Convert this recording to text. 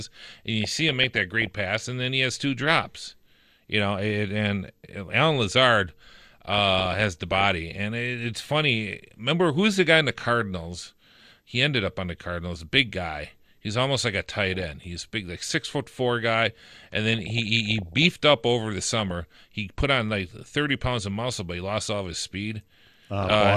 and you see him make that great pass, and then he has two drops. You know, it, and Allen Lazard uh, has the body. And it, it's funny. Remember, who's the guy in the Cardinals? He ended up on the Cardinals, big guy. He's almost like a tight end. He's big, like six foot four guy. And then he, he, he beefed up over the summer. He put on like 30 pounds of muscle, but he lost all his speed. Uh, uh,